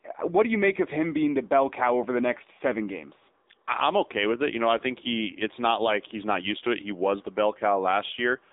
What do you make of him being the bell cow over the next seven games? I'm okay with it. You know, I think he. It's not like he's not used to it. He was the bell cow last year.